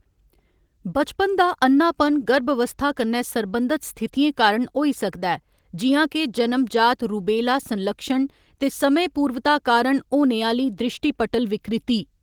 बचपन दा अ'न्नापन गर्भावस्था कन्नै सरबंधत स्थितियें कारण होई सकदा ऐ, जि'यां के जनम जात रूबेला संलक्षण ते समयपूर्वता कारण होने आह्‌ली दृश्टिपटल विकृति।